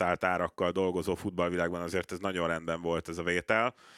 árakkal dolgozó futballvilágban azért ez nagyon rendben volt ez a vétel.